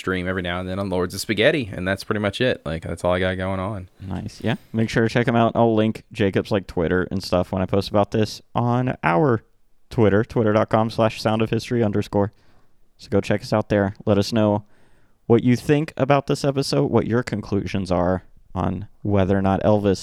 stream every now and then on Lords of Spaghetti, and that's pretty much it. Like that's all I got going on. Nice, yeah. Make sure to check them out. I'll link Jacob's like Twitter and stuff when I post about this on our Twitter, twitter.com slash sound of history underscore. So go check us out there. Let us know what you think about this episode, what your conclusions are on whether or not Elvis